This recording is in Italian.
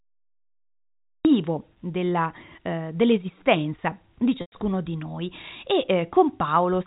vivo della, eh, dell'esistenza di ciascuno di noi e eh, con Paolo